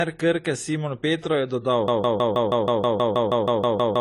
Krke Simon Petrov je dodal: